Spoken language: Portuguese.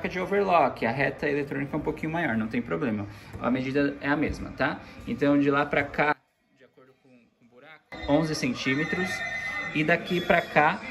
é de overlock, a reta eletrônica é um pouquinho maior, não tem problema. A medida é a mesma, tá? Então de lá para cá, de acordo com, com o buraco, 11 centímetros. E daqui para cá,